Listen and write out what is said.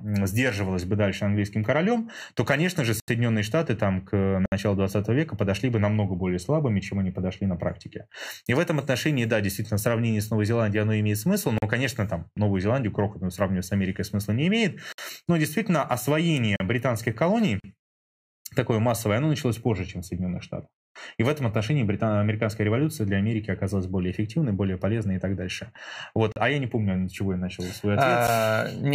сдерживалась бы дальше английским королем, то, конечно же, Соединенные Штаты там к началу 20 века подошли бы намного более слабыми, чем они подошли на практике. И в этом отношении, да, действительно, сравнение с Новой Зеландией, оно имеет смысл, смысл. Ну, конечно, там Новую Зеландию крохотную сравнивать с Америкой смысла не имеет. Но действительно освоение британских колоний такое массовое, оно началось позже, чем в Соединенных Штатах. И в этом отношении британ- американская революция для Америки оказалась более эффективной, более полезной и так дальше. Вот, а я не помню, на чего я начал свой ответ. А, нет,